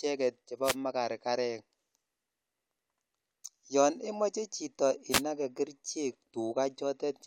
icheket chebo makarkarek, yoon imoche chito inake chito kerichek chotet